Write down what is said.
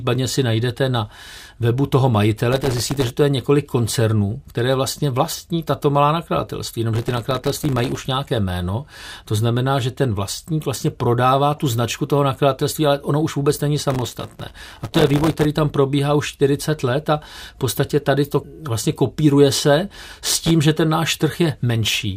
případně si najdete na webu toho majitele, tak zjistíte, že to je několik koncernů, které vlastně vlastní tato malá nakladatelství, jenomže ty nakladatelství mají už nějaké jméno. To znamená, že ten vlastník vlastně prodává tu značku toho nakladatelství, ale ono už vůbec není samostatné. A to je vývoj, který tam probíhá už 40 let a v podstatě tady to vlastně kopíruje se s tím, že ten náš trh je menší.